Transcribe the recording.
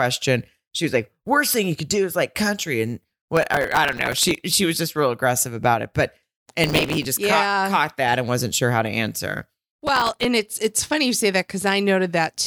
question. She was like, worst thing you could do is like country. And what I don't know. She she was just real aggressive about it, but and maybe he just yeah. caught, caught that and wasn't sure how to answer. Well, and it's it's funny you say that because I noted that